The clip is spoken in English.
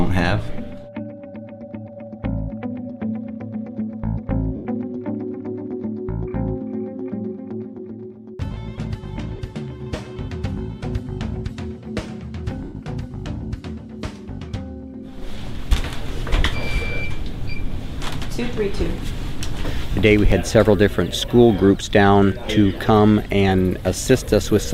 have. 232. Today we had several different school groups down to come and assist us with some